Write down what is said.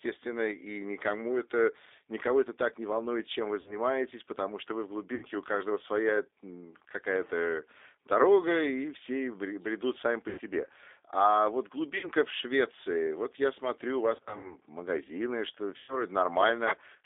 естественно, и никому это, никого это так не волнует, чем вы занимаетесь, потому что вы в глубинке, у каждого своя какая-то дорога, и все бредут сами по себе. А вот глубинка в Швеции, вот я смотрю, у вас там магазины, что вроде нормально,